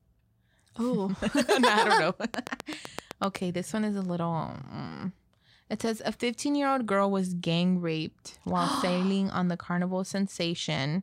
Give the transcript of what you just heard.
Oh, I don't know. okay, this one is a little. Um, it says a 15 year old girl was gang raped while sailing on the Carnival Sensation